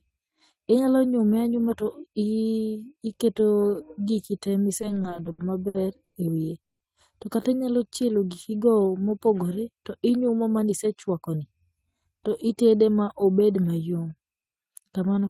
inyalonyume anyuma to iketo gikitee miseng'ado maber ewiye, to kata inyalochielo gikigo mopogore to inyumo manisechwakoni to itede ma obed mayom, kamano